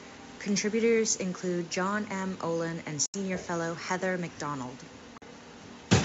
Contributors include John M. Olin and Senior Fellow Heather Mac Donald.